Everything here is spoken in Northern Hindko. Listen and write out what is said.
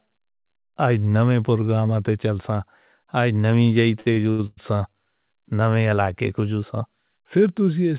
آج نوے پروگرام آتے چلساں، آج نویں جائی تے جُلساں، نویں علاقے کو جُلساں۔ پھر تسی اس